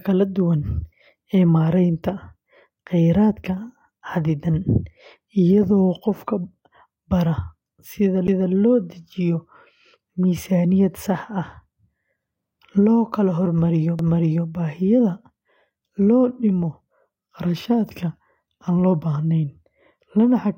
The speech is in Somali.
kala duwan ee maaraynta kheyraadka xaddidan, iyadoo qofka bara sida loo dejiyo miisaaniyad sax ah, loo kala hormariyo baahiyaha, loo dhimo kharashaadka aan loo baahnayn, lana